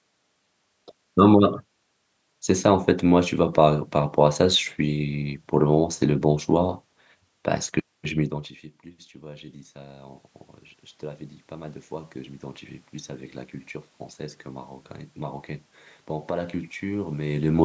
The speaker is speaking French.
Non, moi, c'est ça, en fait, moi, tu vois, par, par rapport à ça, je suis... Pour le moment, c'est le bon choix. parce que je m'identifie plus, tu vois, j'ai dit ça, en- en- je je te l'avais dit pas mal de fois que je m'identifie plus avec la culture française que marocaine, marocaine. Bon, pas la culture, mais le mode